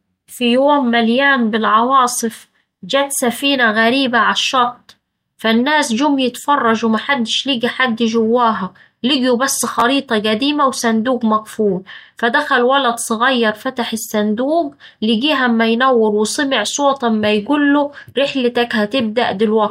في يوم مليان بالعواصف جت سفينة غريبة على الشط، فالناس جم يتفرجو محدش لقي حد جواها. لقيو بس خريطة قديمة وصندوق مقفول. فدخل ولد صغير فتح الصندوق لقيه أما ينور وسمع صوت أما يقوله: رحلتك هتبدأ دلوقت.